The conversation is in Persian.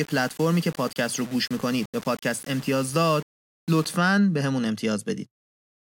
پلتفرمی که پادکست رو گوش میکنید به پادکست امتیاز داد لطفا به امتیاز بدید.